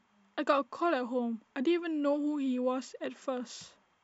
I got A call at home I didn't even know who he was at first